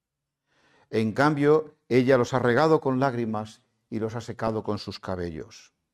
En cambio, ella los ha regado con lágrimas y los ha secado con sus cabellos.